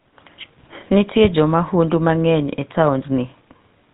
Nitie jo mahundu mang'eny e taondni.